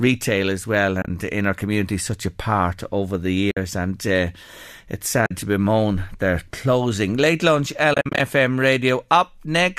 retail as well, and in our community, such a part over the years. And uh, it's sad to bemoan their closing. Late lunch, LMFM radio. Up next,